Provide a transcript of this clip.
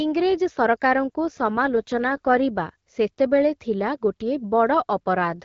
ଇଂରେଜ୍ ସରକାରଙ୍କୁ ସମାଲୋଚନା କରିବା, ସେତେବେଳେ ଥିଲା ଗୋଟିଏ ବଡ଼ ଅପରାଧ୍ ।